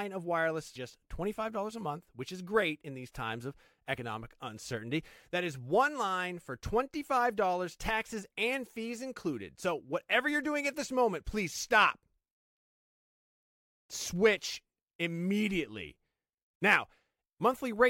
of wireless, just $25 a month, which is great in these times of economic uncertainty. That is one line for $25, taxes and fees included. So, whatever you're doing at this moment, please stop. Switch immediately. Now, monthly rate